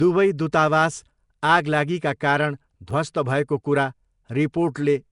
दुवै दूतावास आगलागिका कारण ध्वस्त भएको कुरा रिपोर्टले